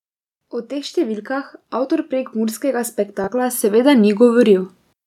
O teh številkah avtor prekmurskega spektakla seveda ni govoril.